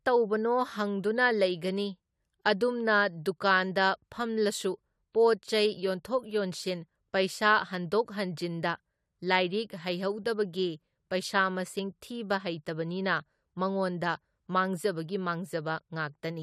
ꯇꯧꯕꯅꯣ ꯍꯪꯗꯨꯅ ꯂꯩꯒꯅꯤ, ꯑꯗꯨꯝꯅ ꯗꯨꯀꯥꯟꯗ ꯐꯝꯂꯁꯨ ꯄꯣꯠ ꯆꯩ ꯌꯣꯟꯊꯣꯛ ꯌꯣꯟꯁꯤꯟ ꯄꯩꯁꯥ ꯍꯟꯗꯣꯛ ꯍꯟꯖꯤꯟꯗ ꯂꯥꯏꯔꯤꯛ ꯍꯩꯍꯧꯗꯕꯒꯤ ꯄꯩꯁꯥ ꯃꯁꯤꯡ ꯊꯤꯕ ꯍꯩꯇꯕꯅꯤꯅ ꯃꯉꯣꯟꯗ ꯃꯥꯡꯖꯕꯒꯤ ꯃꯥꯡꯖꯕ ꯉꯥꯛꯇꯅꯤ꯫